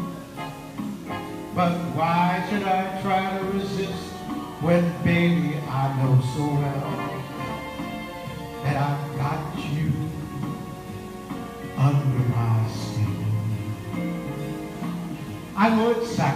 But why should I try to resist well, baby, I know so well that I've got you under my skin. I would